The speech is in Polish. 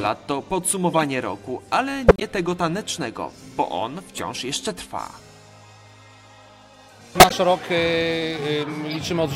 to podsumowanie roku, ale nie tego tanecznego, bo on wciąż jeszcze trwa. Nasz rok y, y, liczymy od